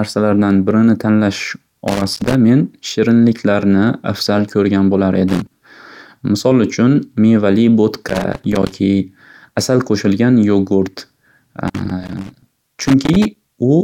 narsalardan birini tanlash orasida men shirinliklarni afsal ko'rgan bo'lar edim. Misol uchun mevali bo'tqa yoki asal qo'shilgan yo'gurt chunki u